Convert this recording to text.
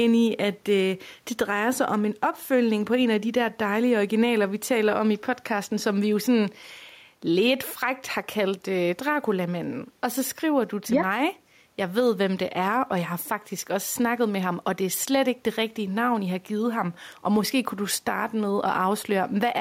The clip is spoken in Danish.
ind i, at øh, det drejer sig om en opfølgning på en af de der dejlige originaler, vi taler om i podcasten, som vi jo sådan lidt frægt har kaldt øh, Dracula-manden. Og så skriver du til ja. mig, jeg ved, hvem det er, og jeg har faktisk også snakket med ham, og det er slet ikke det rigtige navn, I har givet ham. Og måske kunne du starte med at afsløre, hvad er